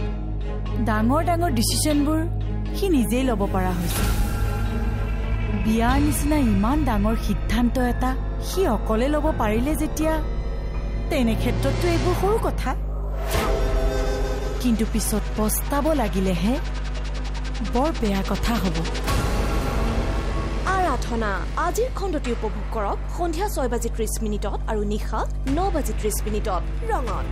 ডাঙৰ ডাঙৰ ডিচিশ্যনবোৰ সি নিজেই ল'ব পৰা হৈছে বিয়াৰ নিচিনা ইমান ডাঙৰ সিদ্ধান্ত এটা সি অকলে ল'ব পাৰিলে যেতিয়া তেনেক্ষেত্ৰততো এইবোৰ সৰু কথা কিন্তু পিছত পস্তাব লাগিলেহে বৰ বেয়া কথা হ'ব আৰাধনা আজিৰ খণ্ডটি উপভোগ কৰক সন্ধিয়া ছয় বাজি ত্ৰিছ মিনিটত আৰু নিশা ন বাজি ত্ৰিছ মিনিটত ৰঙত